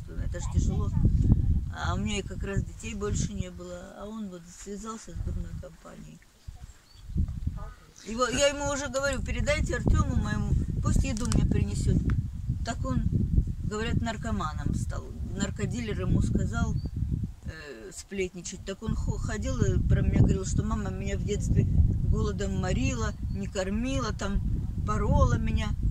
Ну, это же тяжело. А у меня и как раз детей больше не было. А он вот связался с дурной компанией. Его, я ему уже говорю, передайте Артему моему, пусть еду мне принесет. Так он, говорят, наркоманом стал. Наркодилер ему сказал э, сплетничать. Так он ходил и про меня говорил, что мама меня в детстве голодом морила, не кормила, там порола меня.